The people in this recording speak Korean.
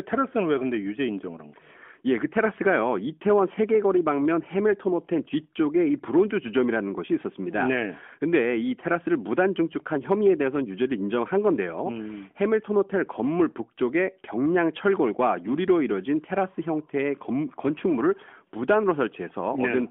테라스는 왜 근데 유죄 인정을 한 거예요? 예, 그 테라스가요. 이태원 세계거리 방면 해밀턴 호텔 뒤쪽에 이 브론즈 주점이라는 곳이 있었습니다. 네. 근데 이 테라스를 무단 증축한 혐의에 대해선 유죄를 인정한 건데요. 음. 해밀턴 호텔 건물 북쪽에 경량 철골과 유리로 이루어진 테라스 형태의 건, 건축물을 무단으로 설치해서 네. 얻은